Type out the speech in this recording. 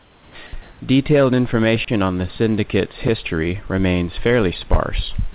Detailed information on the Syndicate's history remains fairly sparse.